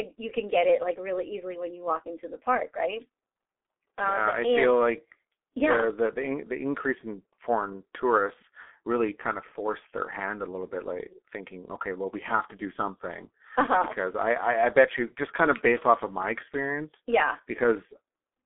you can get it like really easily when you walk into the park, right? Um, yeah, um, I and, feel like yeah, the, the the the increase in foreign tourists really kind of forced their hand a little bit, like thinking, okay, well, we have to do something uh-huh. because I, I I bet you just kind of based off of my experience, yeah, because